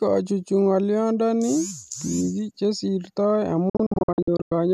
Kikochuchuch ngoliondoni bik che sirtoi amu manyor